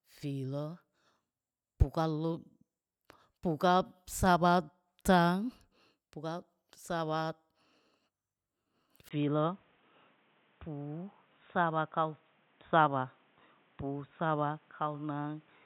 Veerɛ Bu káo lɔ́- buu káo saaɓa táaŋ Bu káo saaɓa táaŋ Bu káo saaɓa feerɛ Buu saaɓa káo saaɓa Buu saaɓa káo náaŋ